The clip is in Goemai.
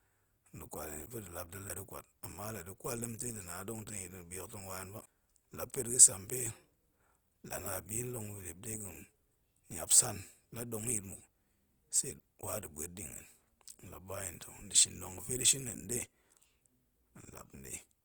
tong kwal yin pa̱ da̱ lap da̱ la̱ yi da̱ kwat ama la̱ da̱ kwal dentei da̱na dong ta̱ nyitna̱. La pet ga̱sampe la̱ na bi long vilip la̱ dong de ga̱ niap san dong nyit muk seet wa da̱ buet la ba yin tong da̱, dong ga̱fe da̱shin hen nen de hen